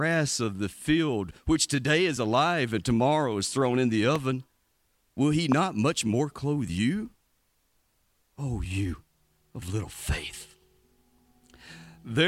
grass of the field, which today is alive and tomorrow is thrown in the oven, will he not much more clothe you? O oh, you of little faith.